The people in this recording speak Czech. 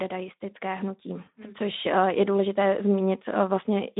neodadaistické hnutí, hmm. což eh, je důležité zmínit eh, vlastně